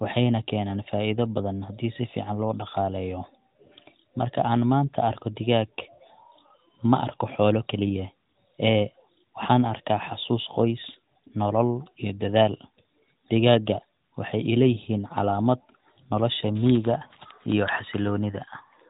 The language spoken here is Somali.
waxayna keenaan faa’iido badan haddii si fiican loo dhaqaleeyo. Marka aan maanta arko digaag, ma arko xoolo keliya, ee waxaan arkaa xasuus, qoys nolol, iyo dadaal. Digaagga waxay ila yihiin calaamad nolosha miyiga iyo xasilloonida.